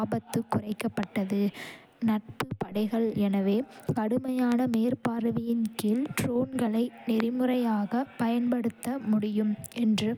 ஆபத்து குறைக்கப்பட்டது. நட்பு படைகள் எனவே, கடுமையான மேற்பார்வையின் கீழ் ட்ரோன்களை நெறிமுறையாகப் பயன்படுத்த முடியும் என்று